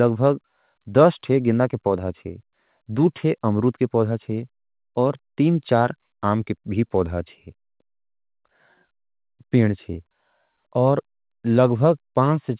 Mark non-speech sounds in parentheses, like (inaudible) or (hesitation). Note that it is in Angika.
लगभग दस थे गेंदा के पौधा थे। दू थे अमरूत के पौधा थे। और तीन चार आम के भी पौधा थे। (hesitation) पेण थे। और लगभग पांच